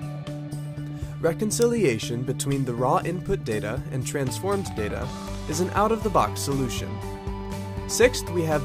Reconciliation between the raw input data and transformed data is an out-of-the-box solution. Sixth, we have